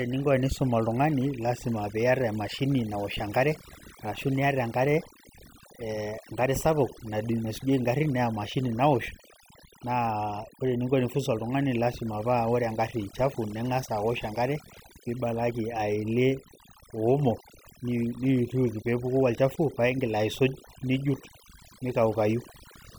eninko esiisum oltung'ani naa lasima piata emashini naosh enkare arashu iata enkare ee enkare sapuk naisujieki ngarrin naa emashini naosh naa ore eninko pee [csfunza oltung'ani naa ore engarri chafu naa ing'as aosh enkare pee ibaraki aelie omo niyutuyut pee epuku olchafu niigil aisuj ai wipe.